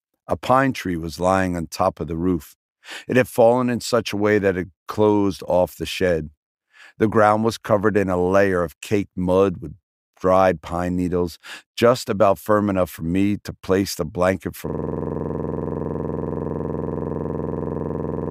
A pine tree was lying on top of the roof. It had fallen in such a way that it closed off the shed. The ground was covered in a layer of caked mud with dried pine needles, just about firm enough for me to place the blanket from